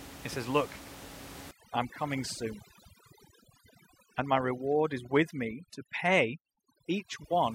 It says, Look, I'm coming soon, and my reward is with me to pay each one